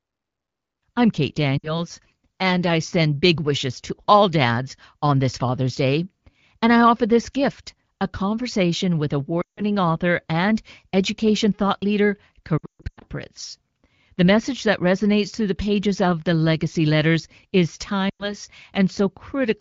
I'm Kate Daniels, and I send big wishes to all dads on this Father's Day. And I offer this gift a conversation with award winning author and education thought leader Carew Papritz. The message that resonates through the pages of the Legacy Letters is timeless and so critically